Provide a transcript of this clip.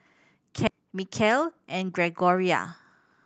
Mikel and Gregoria